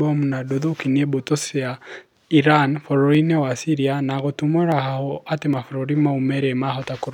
bomu na nduthũki nĩ mbũtũ cia Iran bũrũri-inĩ wa Syria na gũtumũra hahu atĩ mabũrũri mau merĩ mahota